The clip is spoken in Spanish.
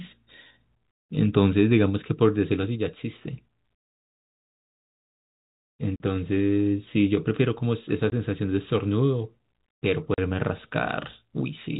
Entonces, digamos que por decirlo así, ya existe. Entonces, sí, yo prefiero como es- esa sensación de estornudo, pero poderme rascar. Uy, sí.